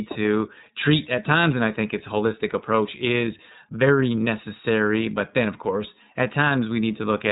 to treat at times, and I think its holistic approach is very necessary. But then, of course, at times we need to look